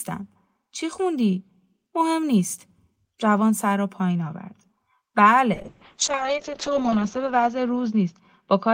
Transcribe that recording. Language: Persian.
نیستم. چی خوندی؟ مهم نیست. جوان سر را پایین آورد. بله، شرایط تو مناسب وضع روز نیست. با کار